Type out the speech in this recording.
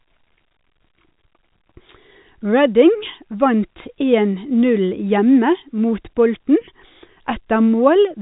Reading vant 1-0 hjemme mot Bolton etter mål